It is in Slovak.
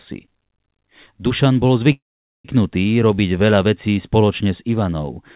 Dušan bol zvyknutý robiť veľa vecí spoločne s Ivanou,